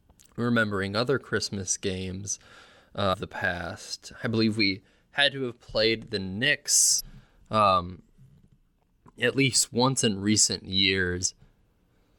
remembering other Christmas games uh, the past. I believe we had to have played the Knicks um, at least once in recent years